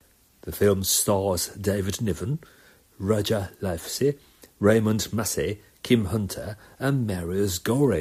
The film stars David Niven, Roger Livesey, Raymond Massey, Kim Hunter and Marius Goring.